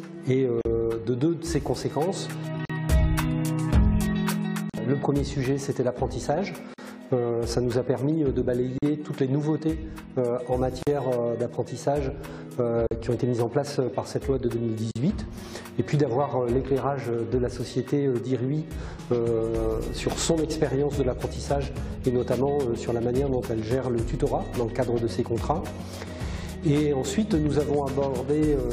et de deux de ses conséquences. Le premier sujet, c'était l'apprentissage. ça nous a permis de balayer toutes les nouveautés en matière d'apprentissage euh, qui ont été mises en place euh, par cette loi de 2018, et puis d'avoir euh, l'éclairage de la société d'Irui sur son expérience de l'apprentissage et notamment sur la manière dont elle gère le tutorat dans le cadre de ses contrats. Et ensuite, nous avons abordé